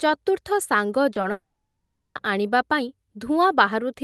ଚତୁର୍ଥ ସାଙ୍ଗ ଜଣକ, ଆଣିବା ପାଇଁ, ଧୂଆଁ ବାହାରୁଥିବା